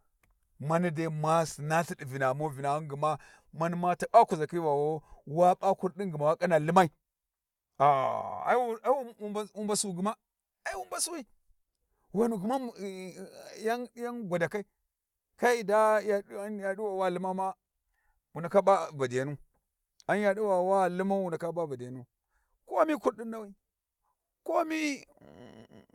Mani dai ma sina lthi ɗi Vina ghumu vinaghu gma mani ma taɓa kuʒa khi va wu wa p'a kurɗin gma wa khina Limai ai wu mbasu gma ai wu mbasiwi wu ghanu gma yan gwadakai, kai da ya ɗu va wa Lima ma wu ndaka p'a badiyanu ghan ya ɗi va wa Lima wu ndaka p'a badiyanu komi kurɗi nawi komi